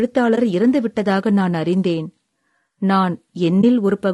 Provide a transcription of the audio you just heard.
எழுத்தாளர் இறந்துவிட்டதாக நான் அறிந்தேன். நான் என்னில் ஒரு